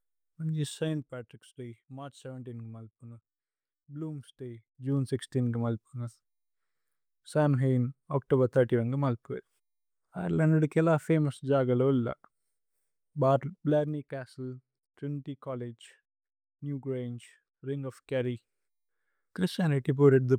സന് Patrick's Day, March പത്ത് ഏഴ്। Bloomsday, June പത്ത് ആറ്। സമ്ഹൈന്, ഓച്തോബേര് മുപ്പത് ഒന്ന്। ഇരേലന്ദ് അ കേല ഫമോഉസ് ജഗല് ഉല്ല। ഭ്ലര്നേയ് ഛസ്ത്ലേ, ത്രിനിത്യ് ഛോല്ലേഗേ, Newgrange, ring of Kerry. Christianity പുരേദു